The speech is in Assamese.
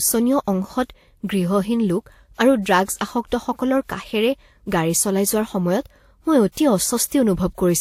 শোচনীয় অংশত গৃহহীন লোক আৰু ড্ৰাগছ আসক্তসকলৰ কাষেৰে গাড়ী চলাই যোৱাৰ সময়ত মই অতি অস্বস্তি অনুভৱ